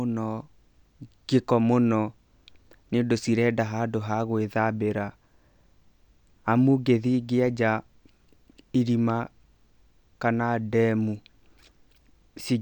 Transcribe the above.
gĩko mũno, nĩ ũndũ cirenda handũ ha gwĩthambĩra, amu ngĩthiĩ ngĩenja irima, kana ndemu